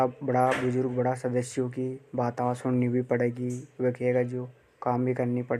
सुणनी भी पड़े। खे जो काम भी करनो